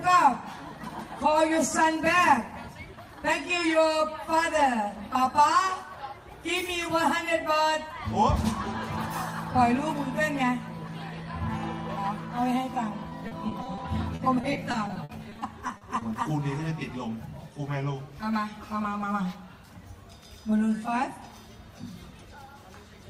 up. Call your son back. Thank you, your father. Papa, give me 100 baht. Ủa? Gọi luôn mừng tên nha. Không ờ, hay tặng. Không hay tặng. นคูนี้ก็จะติดลมคูแม่ลูกมา มา มา มามามาบอลลูนไฟ